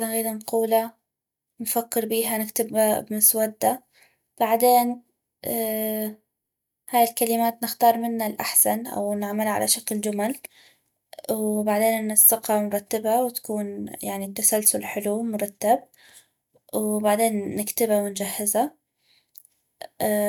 نغيد نقولا نفكر بيها نكتب بمسودة بعدين هاي الكلمات نختار منا الأحسن نعملا على شكل جمل وبعدين ننسقا ونرتبا وتكون بتسلسل حلو مرتب وبعدين نكتبا ونجهزا